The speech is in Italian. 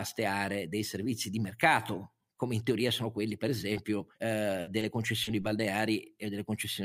vaste aree dei servizi di mercato come in teoria sono quelli per esempio eh, delle concessioni balneari e delle concessioni